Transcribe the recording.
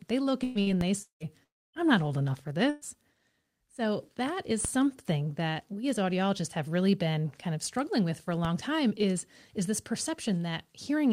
they look at me and they say, not old enough for this. So that is something that we as audiologists have really been kind of struggling with for a long time is is this perception that hearing